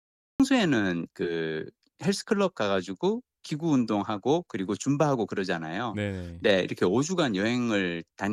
평소에는 그 헬스클럽 가가지고 기구 운동하고 그리고 줌바하고 그러잖아요. 네네. 네, 이렇게 5주간 여행을